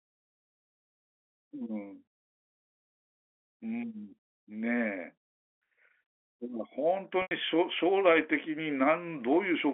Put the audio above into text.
うん、うんねえ。本当にしょ将来的に何どういう職